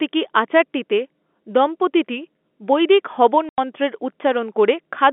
প্রতীকী আচারটিতে, দম্পতিটি বৈদিক হবন মন্ত্রের উচ্চারণ করে খাদ্য